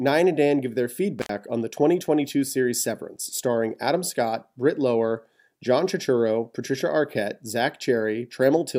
Nine and Dan give their feedback on the 2022 series Severance, starring Adam Scott, Britt Lower, John Turturro, Patricia Arquette, Zach Cherry, Trammell